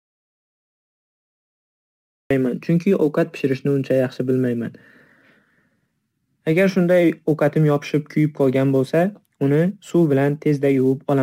uchrayman chunki ovqat pishirishni uncha yaxshi bilmayman. Agar shunday ovqatim yopishib kuyib qolgan bo'lsa uni suv bilan tezda yuvib